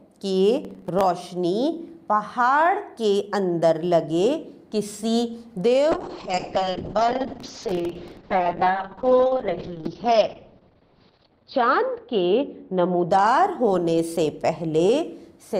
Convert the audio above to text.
कि रोशनी पहाड़ के अंदर लगे किसी देव हैकल बल्ब से पैदा हो रही है चांद के नमूदार होने से पहले